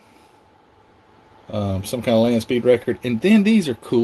Um, some kind of land speed record. And then these are cool